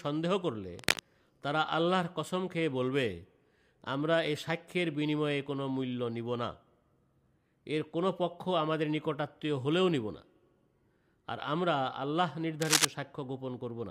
সন্দেহ করলে তারা আল্লাহর কসম খেয়ে বলবে আমরা এই সাক্ষ্যের বিনিময়ে কোনো মূল্য নিব না এর কোনো পক্ষ আমাদের নিকটাত্মীয় হলেও নিব না আর আমরা আল্লাহ নির্ধারিত সাক্ষ্য গোপন করব